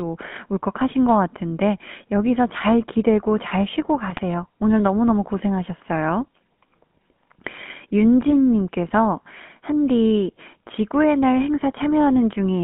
또 울컥하신 것 같은데 여기서 잘 기대고 잘 쉬고 가세요. 오늘 너무너무 고생하셨어요. 윤진님께서 한디 지구의 날 행사 참여하는